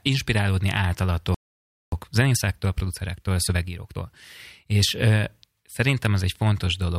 inspirálódni általatok, zenészektől, producerektől, szövegíróktól. És ö, szerintem ez egy fontos dolog,